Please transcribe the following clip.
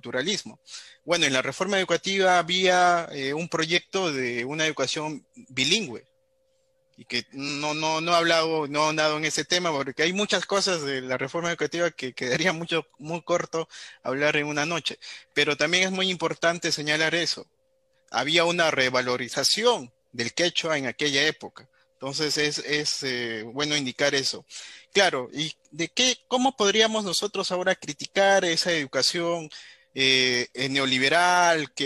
multiculturalismo. Bueno, en la reforma educativa había eh, un proyecto de una educación bilingüe y que no, no, no he hablado, no he andado en ese tema porque hay muchas cosas de la reforma educativa que quedaría mucho, muy corto hablar en una noche. Pero también es muy importante señalar eso. Había una revalorización del quechua en aquella época entonces es, eh, bueno indicar eso. Claro, ¿y de qué, cómo podríamos nosotros ahora criticar esa educación eh, neoliberal